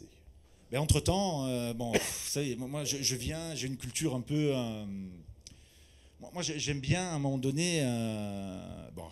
Mais ben, Entre-temps, euh, bon, vous savez, moi je, viens, j'ai une culture un peu... Euh, moi, j'aime bien à un moment donné,